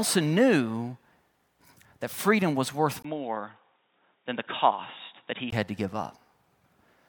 Nelson knew that freedom was worth more than the cost that he had to give up.